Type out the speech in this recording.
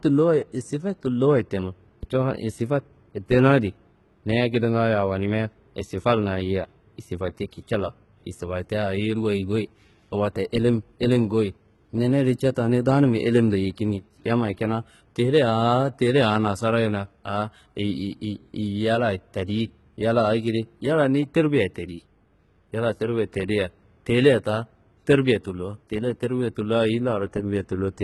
tullo wayi istifak tullo wayi tenu coron istifak tenua adi niyi akediro ngaayo awonimia istifaknga yiyia istifakti kicila. Istifaktia ayingu wayi goyi. Wote ilim ilim goyi. Ñene di catta ni danumi ilim do yikimi, yammayi kina teleya ha teleya a nasarayena yallayi tadiyi. Yalla akedi, yalla ni terbiya tadiyi. Yalla terbiya tadiyia teleya ta terbiya tullo, teleya terbiya tullo ayi laro? Terbiya tullo